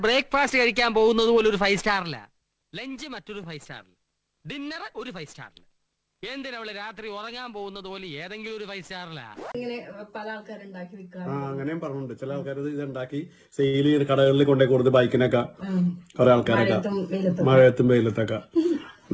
breakfast കഴിക്കാൻ പോകുന്നത് പോലെ ഒരു ഫൈവ് സ്റ്റാറില ലഞ്ച് മറ്റൊരു ഫൈവ് സ്റ്റാറിൽ ഡിന്നർ ഒരു ഫൈവ് സ്റ്റാറിൽ എന്തിനവള് രാത്രി ഉറങ്ങാൻ പോകുന്നത് പോലെ ഏതെങ്കിലും ഒരു ഫൈവ് സ്റ്റാറിലാ പല ആൾക്കാരുണ്ടാക്കി അങ്ങനെയും പറഞ്ഞിട്ടുണ്ട് ചില ആൾക്കാർ ഇത് ഉണ്ടാക്കി സെയിൽ ചെയ്ത് കടകളിൽ കൊണ്ടേ കൊടുത്ത് ബൈക്കിനൊക്കെ കുറെ ആൾക്കാരൊക്കെ മഴയത്തും വെയിലത്തൊക്കെ